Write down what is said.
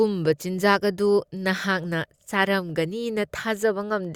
ꯑꯄꯨꯝꯕ ꯆꯤꯟꯖꯥꯛ ꯑꯗꯨ ꯅꯍꯥꯛꯅ ꯆꯥꯔꯝꯒꯅꯤꯅ ꯊꯥꯖꯕ ꯉꯝꯗꯦ